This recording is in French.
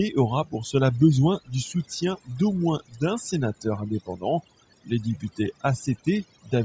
mais aura pour cela besoin du soutien d'au moins d'un sénateur indépendant, les députés ACT David